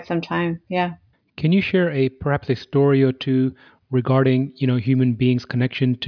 some time. Yeah. Can you share a perhaps a story or two regarding you know human beings' connection